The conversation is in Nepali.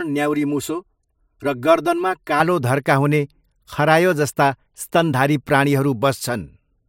न्याउरी मुसो र गर्दनमा कालो धर्का हुने खरायो जस्ता स्तनधारी प्राणीहरू बस्छन्।